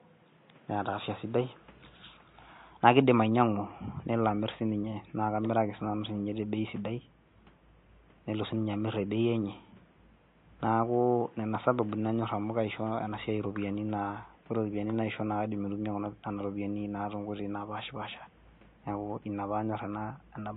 neeta afya sidai naa kiidim ainyang'u nelo amirr ninye, naa kamiraki sii nanu ninye te bei sidai, nelo siininye amirr te bei enye. Neeku nena isababuni nanyorr amu kaisho ena siai iropiyiani naa ore iropiyiani naisho naa kaidim aitumia nena ropiyiani naa toonkoitoi naapaasha. Neeku ina paanyorr ena